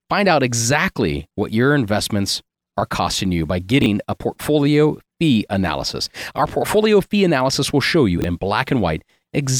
Find out exactly what your investments are costing you by getting a portfolio fee analysis. Our portfolio fee analysis will show you in black and white